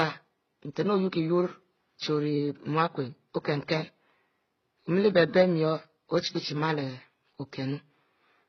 nten iuui yurro chie ori muchu ò mele biele-biele murro ochie male okinnu,